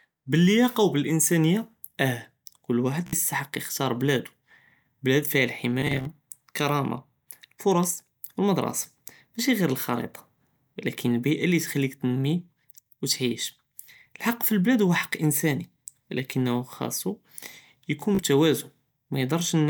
בלליאקה ואלאנסאניה, איאה, כל ואחד יסתחק יבחר בלאדו, בלאד פיהא אלחימאיה, אלכראמה, אלפרס, אלמדרסה, מאשי גור אלחריטה ולקין אלביאה לי תחליק תנמי ו תעיש, אלחק פי אלבלאד הוא חק אינסאני ולקיןוהו חסכו יקון תוואזן, מאידרס